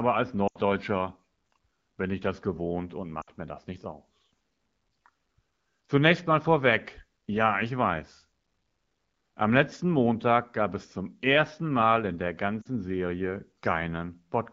aber als Norddeutscher bin ich das gewohnt und macht mir das nichts aus. Zunächst mal vorweg, ja, ich weiß. Am letzten Montag gab es zum ersten Mal in der ganzen Serie keinen